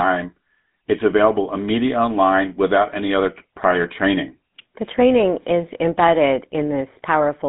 time, it's available immediately online without any other prior training. The training is embedded in this powerful